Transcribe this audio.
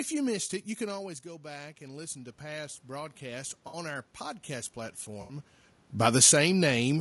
if you missed it, you can always go back and listen to past broadcasts on our podcast platform by the same name,